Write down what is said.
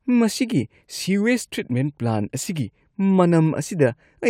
ꯃꯁꯤꯒꯤ sewage treatment plant ꯑꯁꯤꯒꯤ ꯃꯅꯝ ꯑꯁꯤꯗ